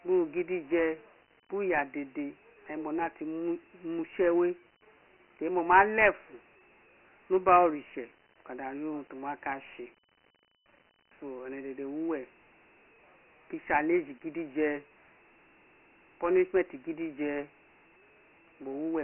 biri urun gi dije biri iya dede mo la ti ma use we biri mo ma le fun ni ubara oritse mo ka da ri urun ti mo loa ka se sa are dede woi une ee si allied gidije i punishment gidije mo wi uwe